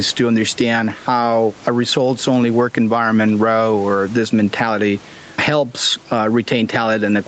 to understand how a results only work environment ROWE or this mentality helps uh, retain talent and